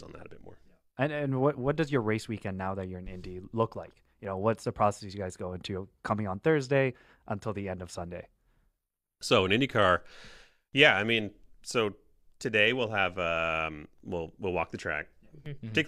on that a bit more. And and what what does your race weekend now that you're in Indy look like? You know, what's the process you guys go into coming on Thursday until the end of Sunday? So in IndyCar, yeah, I mean, so today we'll have um, we'll we'll walk the track, mm-hmm. particularly